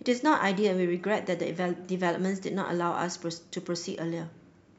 it is not ideal we regret that the developments did not allow us burst to proceed earlier